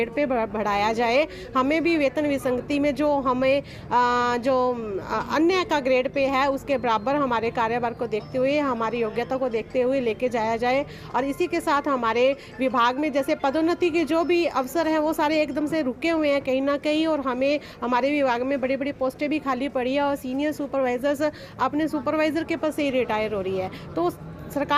grade pay बढ़ाया जाए हमें भी वेतन विसंगति में जो हमें जो अन्य का ग्रेड पे है उसके बराबर हमारे कार्यभार को देखते हुए हमारी योग्यता को देखते हुए लेके जाया जाए और इसी के साथ हमारे विभाग में जैसे पदोन्नति के जो भी अवसर हैं वो सारे एकदम से रुके हुए हैं कहीं ना कहीं और हमें हमारे विभाग में बड़ी बड़ी पोस्टें भी खाली पड़ी है और सीनियर सुपरवाइजर्स अपने सुपरवाइज़र के पास से ही रिटायर हो रही है तो सरकार